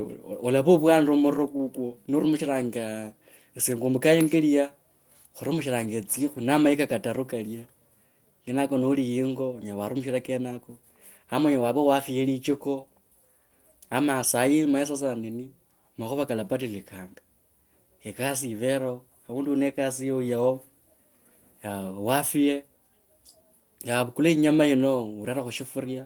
olava uvwanire muro kukwo norumisharanga, esye engumbukhanga yingo yilya khwarumishenye etsikhwi na mayika kataru kalya kenako noli yingo onyela warumishra kenako ama anyela wafie lichiko ama sai omanye sasa nini makhuva kalapadilikanga, e, kas yiverio, aundi une kas yiyo yao. Wafie, ya vakula yinyama yino urere khu shifuriaa